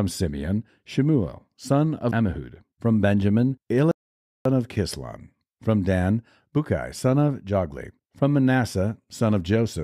Simeon, Shemuel, son of Ammihud. From Benjamin, Elidad, son of Kislon. From Dan, Bukki, son of Jogli. From Manasseh, son of Joseph,